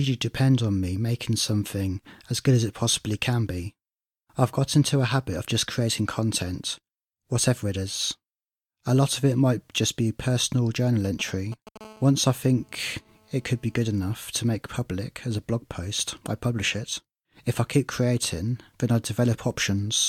depend on me making something as good as it possibly can be. I've got into a habit of just creating content, whatever it is. A lot of it might just be personal journal entry. Once I think it could be good enough to make public as a blog post, I publish it. If I keep creating, then I develop options.